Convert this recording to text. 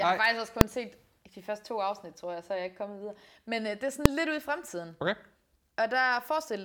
jeg har faktisk også kun set de første to afsnit, tror jeg, så er jeg ikke kommet videre. Men øh, det er sådan lidt ud i fremtiden. Okay. Og der forestiller